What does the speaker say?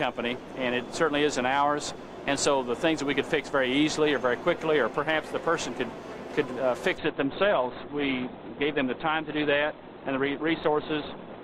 company, and it certainly is in ours. And so the things that we could fix very easily or very quickly, or perhaps the person could, could uh, fix it themselves, we gave them the time to do that and the re resources